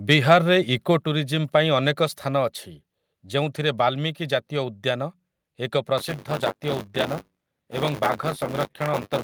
ବିହାରରେ ଇକୋଟୁରିଜିମ୍‌ ପାଇଁ ଅନେକ ସ୍ଥାନ ଅଛି, ଯେଉଁଥିରେ ବାଲ୍ମିକି ଜାତୀୟ ଉଦ୍ୟାନ, ଏକ ପ୍ରସିଦ୍ଧ ଜାତୀୟ ଉଦ୍ୟାନ ଏବଂ ବାଘ ସଂରକ୍ଷଣ ଅନ୍ତର୍ଭୁକ୍ତ ।